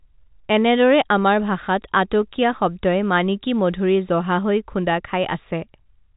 এনেদৰে আমাৰ ভাষাত আটকীয়া শব্দই মানিকী মধুৰী জহা হৈ খুন্দা খাই আছে